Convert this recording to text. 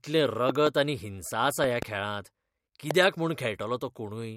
कितलें रगत आनी हिंसा आसा ह्या खेळांत. कित्याक म्हूण खेळटलो तो कोणूय?